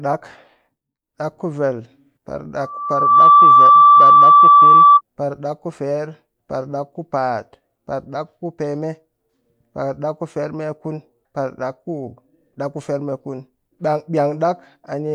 ɗaak, ɗaak ku vel, par ɗaak ku vel par ku kun, par ɗaak ku ferr, par ɗaak pa'at, par ɗaak ku peme, par ɗaak ku ferr me kun, ɗaak ku. par ɗaak ku ferr me kun, ɓiang ɗaak ani